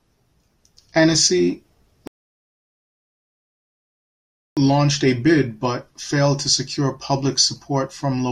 Annecy launched a bid, but failed to secure public support from